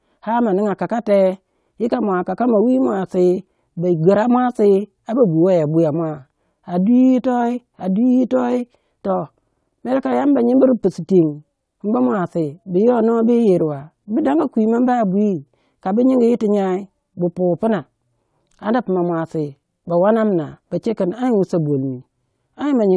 har ma ninga kakate, yika mua kakamoh wi muasi ba gira muasi ara ba bi woyo buyo mua. A dwi yitoi, a dwi yitou toh mere ka yamba nyimbir pisu teng mba muasi bu yoh noh bu yi yirwa bu danga kunbobwa bwi ka bu nyingi yirti nyai bu pu pina. Anda puma muasi ba wanamna, ba che kin wusa bolmi ai ma nyinga